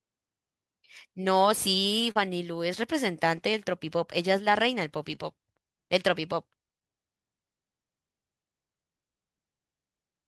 No, sí, Fanny Lu es representante del tropipop. Ella es la reina del popipop, del tropipop.